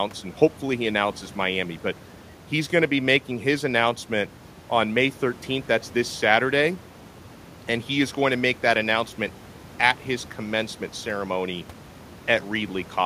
and hopefully he announces Miami, but he's going to be making his announcement on May 13th. That's this Saturday. And he is going to make that announcement at his commencement ceremony at Reedley